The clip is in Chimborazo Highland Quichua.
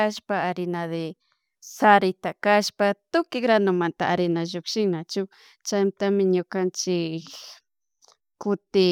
kashpa, harina de sarita kashpa, tukuy granumanta harina llukshin nachu chaymantami ñukanchik kuti